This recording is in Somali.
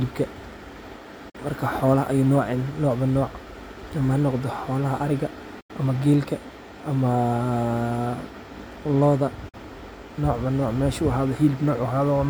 xilibka , marka xoolaha ayi noc nocba noc ama xanogdo xoolah aariga ama gelka ama looda nocba noc mesha wixi xilib nocu ahadoba